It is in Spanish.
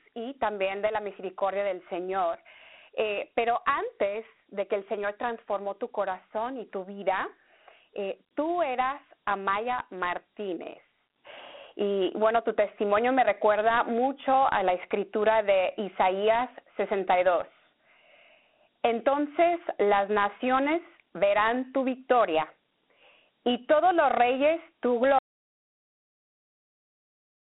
y también de la misericordia del Señor. Eh, pero antes de que el Señor transformó tu corazón y tu vida, eh, tú eras Amaya Martínez. Y bueno, tu testimonio me recuerda mucho a la escritura de Isaías 62. Entonces las naciones verán tu victoria y todos los reyes tu gloria. un